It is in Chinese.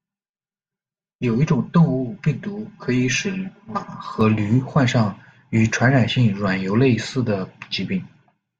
有一种动物病毒可以使马和驴患上与传染性软疣类似的疾病。